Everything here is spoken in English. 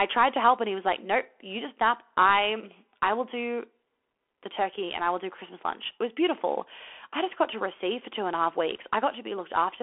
I tried to help, and he was like, "Nope, you just nap. I I will do the turkey and I will do Christmas lunch. It was beautiful. I just got to receive for two and a half weeks. I got to be looked after